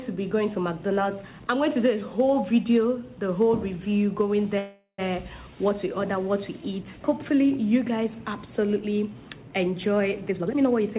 to be going to mcdonald's i'm going to do a whole video the whole review going there what we order what we eat hopefully you guys absolutely enjoy this vlog let me know what you think